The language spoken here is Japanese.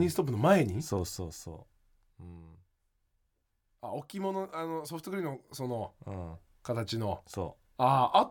ニストップの前にそうそうそううんあ置物あのソフトクリームのその、うん、形のそうあああっ